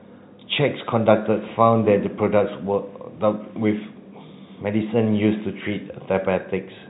checks conducted found that the products were with medicine used to treat diabetics